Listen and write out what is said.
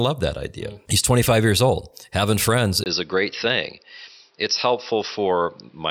loved that idea. He's 25 years old. Having friends is a great thing it's helpful for my